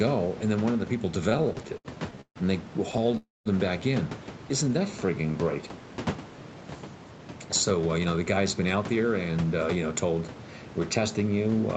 go, and then one of the people developed it and they hauled him back in. Isn't that frigging great? So uh, you know the guy's been out there and uh, you know told we're testing you.